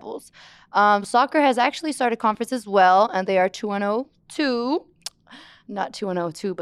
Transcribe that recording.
Rebels. Um, soccer has actually started conference as well, and they are 2 0 2. Not 2 0 2,